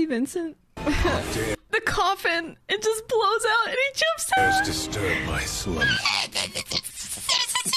Vincent? Oh, the coffin, it just blows out and he jumps out. Please disturb my slumber.